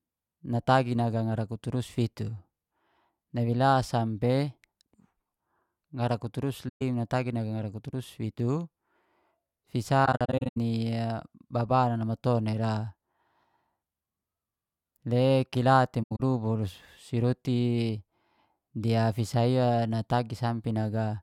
natagi ngarak uturu si fitu. Nawei la sampe ngarak utur si lim atagi ngarak uturu si fitu? Fisa ra ni baban a maton nai ra, le kila muguru bolu si roti dia fisa iwa natagi sampe naga